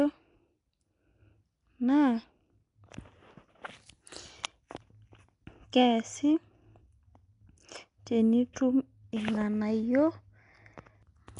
na keasi tenitum irng'anayio